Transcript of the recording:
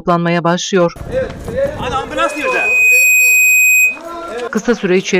toplanmaya başlıyor. Evet, ileri doğru, ambulans nerede? İleri doğru. Kısa süre